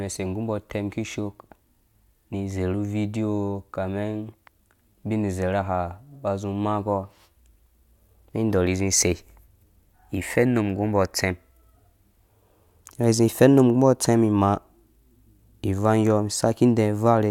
mɛm sei nggu mbɔ utɛmum kishoo ni zarhu videa kame ubin izerhe ha ba zĩ maa kpɔ mɛn dɔri zĩ sei ifɛnnum nggu mbɔ tsem imaa zĩ fɛnnum nggu mbo tsem imaa ivang gɔ mi saki dɛɛ varhe